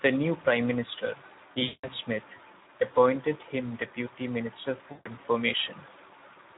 The new Prime Minister, Smith, appointed him Deputy Minister for Information.